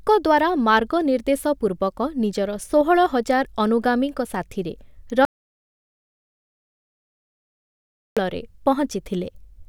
ଦ୍ୱାରା ମାର୍ଗନିର୍ଦ୍ଦେଶ ପୂର୍ବକ ନିଜର ଷୋହଳ ହଜାର ଅନୁଗାମୀଙ୍କ ସାଥିରେ ସିଂହଳରେ ପହଞ୍ଚିଥିଲେ ।